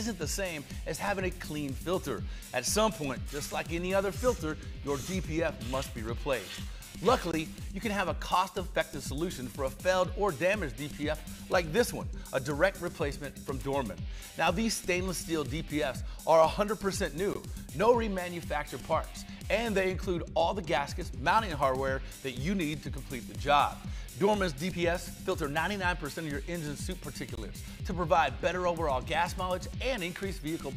isn't the same as having a clean filter. At some point, just like any other filter, your DPF must be replaced. Luckily, you can have a cost-effective solution for a failed or damaged DPF like this one, a direct replacement from Dorman. Now, these stainless steel DPFs are 100% new, no remanufactured parts and they include all the gaskets, mounting hardware that you need to complete the job. Dorman's DPFs filter 99% of your engine suit particulates to provide better overall gas mileage and increased vehicle